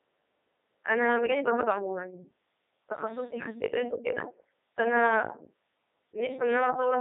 انا مجالي البرمجه عموما تخصصي حاسبات وكده فانا نفسي ان انا اطور